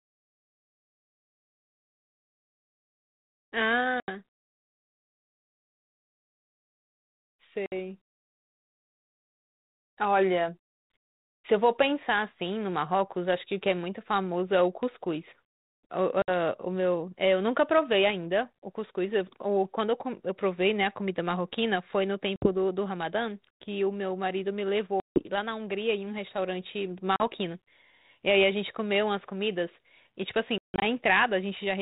Ah, sei. Olha, se eu vou pensar assim no Marrocos, acho que o que é muito famoso é o cuscuz. O, ah, o meu, é, eu nunca provei ainda o cuscuz. Eu, ou quando eu, com- eu provei, né, a comida marroquina, foi no tempo do, do Ramadã, que o meu marido me levou lá na Hungria em um restaurante marroquino. E aí a gente comeu umas comidas e tipo assim, na entrada a gente já